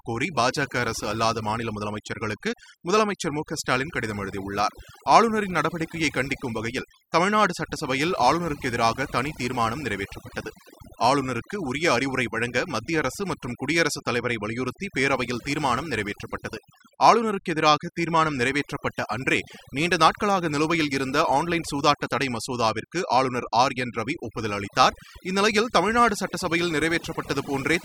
கோரி பாஜக அரசு அல்லாத மாநில முதலமைச்சர்களுக்கு முதலமைச்சர் மு ஸ்டாலின் கடிதம் எழுதியுள்ளார் ஆளுநரின் நடவடிக்கையை கண்டிக்கும் வகையில் தமிழ்நாடு சட்டசபையில் ஆளுநருக்கு எதிராக தனி தீர்மானம் நிறைவேற்றப்பட்டது ஆளுநருக்கு உரிய அறிவுரை வழங்க மத்திய அரசு மற்றும் குடியரசுத் தலைவரை வலியுறுத்தி பேரவையில் தீர்மானம் நிறைவேற்றப்பட்டது ஆளுநருக்கு எதிராக தீர்மானம் நிறைவேற்றப்பட்ட அன்றே நீண்ட நாட்களாக நிலுவையில் இருந்த ஆன்லைன் சூதாட்ட தடை மசோதாவிற்கு ஆளுநர் ஆர் என் ரவி ஒப்புதல் அளித்தார் இந்நிலையில் தமிழ்நாடு சட்டசபையில் நிறைவேற்றப்பட்டது போன்றே